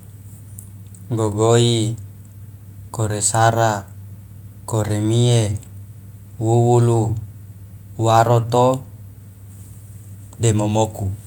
Gogoi koresara koremie wuwulu waroto de momoku.